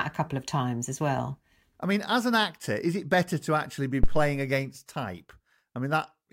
that a couple of times as well. I mean, as an actor, is it better to actually be playing against type? I mean, that,